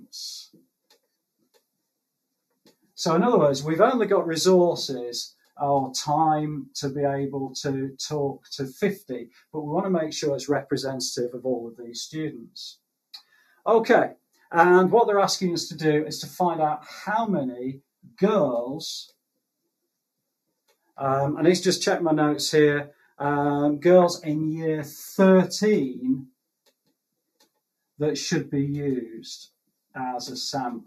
So in other words, we've only got resources or time to be able to talk to 50, but we want to make sure it's representative of all of these students. Okay, and what they're asking us to do is to find out how many girls, um, and let's just check my notes here, um, girls in year 13 that should be used as a sample.